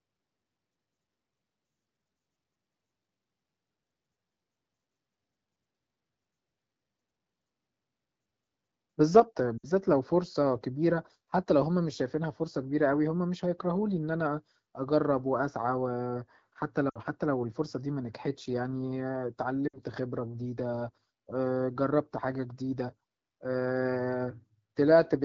بالظبط بالذات لو فرصة كبيرة حتى لو هم مش شايفينها فرصة كبيرة قوي هم مش هيكرهولي ان انا اجرب واسعى وحتى لو حتى لو الفرصة دي ما نجحتش يعني آه، اتعلمت خبرة جديدة اه، جربت حاجة جديدة آه، طلعت ب-